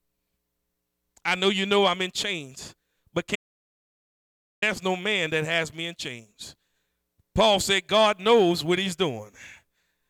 I know you know I'm in chains, but can there's no man that has me in chains. Paul said, God knows what he's doing.